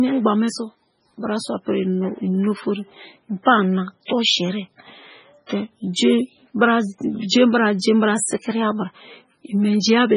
mingbameso i braswa pi̠ri̠ ini̠na-ofori i pa anina toruseriye gen-bra gen-bra sikiriya bra i̠ menji-a bebe-e